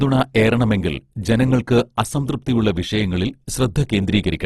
ഏറണമെങ്കിൽ ജനങ്ങൾക്ക് അസംതൃപ്തിയുള്ള വിഷയങ്ങളിൽ ശ്രദ്ധ കേന്ദ്രീകരിക്കണം